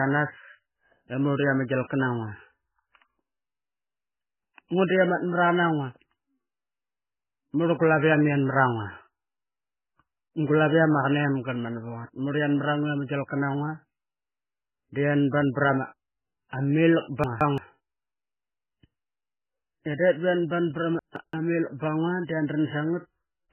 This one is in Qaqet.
savaranas i murl ama gialka na ngua. Ngua di amat maraqa na ngua i murl gulaviam i yanmarangua, gulaviam ma. Qanem qanma. Navuquat, murl i yanmarangua o yama gialka na ngua dianatban brama milk bangua. I yandet bianatban brama a milk bangua diandran sangat